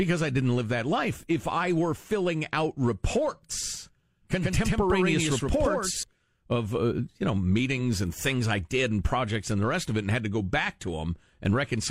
because I didn't live that life. If I were filling out reports, contemporaneous reports of uh, you know meetings and things I did and projects and the rest of it, and had to go back to them and reconcile